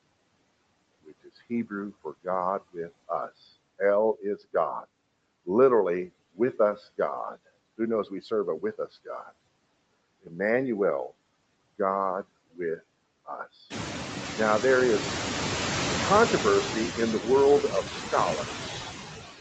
which is Hebrew for God with us. El is God, literally, with us, God. Who knows? We serve a with us God. Emmanuel, God with us. Now, there is controversy in the world of scholars